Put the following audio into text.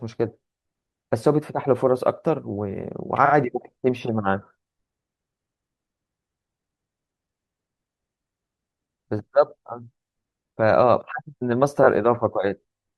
مشكله بس هو بيتفتح له فرص اكتر و... وعادي ممكن تمشي معاه بالظبط فاه حاسس ان الماستر اضافه كويسه